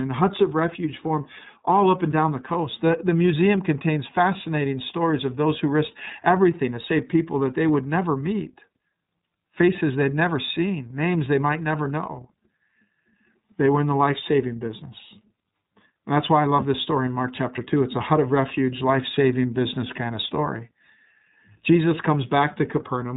and huts of refuge formed all up and down the coast. The, the museum contains fascinating stories of those who risked everything to save people that they would never meet, faces they'd never seen, names they might never know. They were in the life saving business. And that's why I love this story in Mark chapter 2. It's a hut of refuge, life saving business kind of story. Jesus comes back to Capernaum.